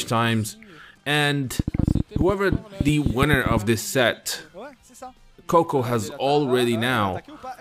times. And whoever the winner of this set, KouKou has already now